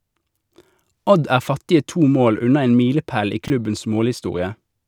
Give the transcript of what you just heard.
Odd er fattige to mål unna en milepæl i klubbens målhistorie.